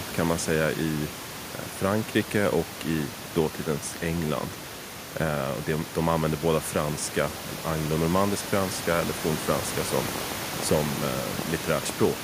kan man säga i eh, Frankrike och i dåtidens England. Eh, de, använde båda franska, eller anglonormandisk franska eller fornfranska som, som litterärt språk.